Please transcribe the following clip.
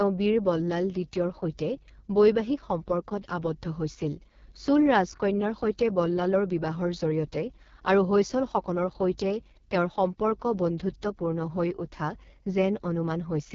তেওঁ বীৰ বল্লাল দ্বিতীয়ৰ সৈতে বৈবাহিক সম্পৰ্কত আবদ্ধ হৈছিল চোল ৰাজকন্যাৰ সৈতে বল্লালৰ বিবাহৰ জৰিয়তে আৰু হৈসলসকলৰ সৈতে তেওঁৰ সম্পৰ্ক বন্ধুত্বপূৰ্ণ হৈ উঠা যেন অনুমান হৈছিল।